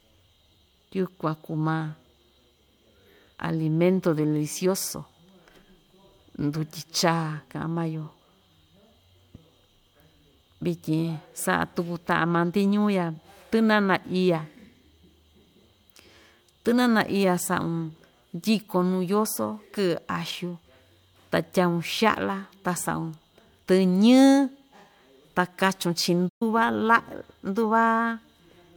Yukuan kuu maa alimento delicioso, ndutyi chaa, kaꞌan maa‑yo vityin saꞌa tuku taꞌan maa‑ndi ñuu‑ya tɨnana iya tɨnana iya saꞌun, ndyiko nuu yoso kɨꞌɨ axu ta tyaun xaꞌla ta saꞌun tyɨñɨ ta kachun chiꞌin nduva laꞌa,